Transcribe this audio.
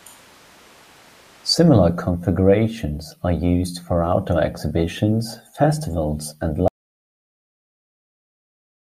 Similar configurations are used for outdoor exhibitions, festivals and